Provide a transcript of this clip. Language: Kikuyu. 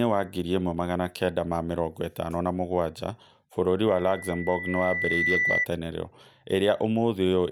wa ngiri ĩmwe magana kenda ma mĩrongo ĩtano na mũgwanja[ 1957], bũrũri wa Luxembourg nĩyambĩrĩirie ngwatanĩro ĩrĩa ũmuthĩ ũyũ